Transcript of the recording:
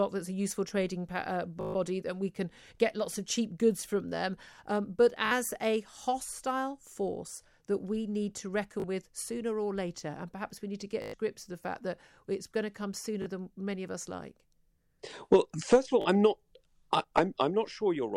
bloc that's a useful trading uh, body that we can get lots of cheap goods from them, um, but as a hostile force that we need to reckon with sooner or later. And perhaps we need to get to grips with the fact that it's going to come sooner than many of us like. Well, first of all, I'm not I, am I'm not sure you're